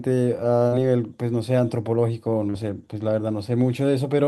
a nivel, pues no sé, antropológico, no sé, pues la verdad no sé mucho de eso, pero